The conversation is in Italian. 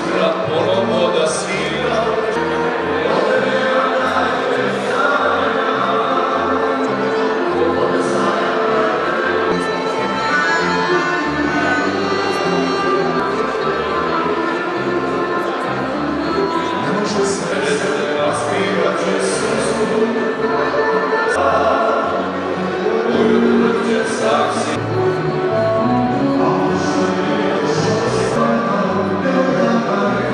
sopra Polomone.